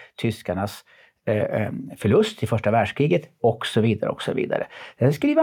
tyskarnas eh, eh, förlust i första världskriget och så vidare. och så vidare. Sen skriver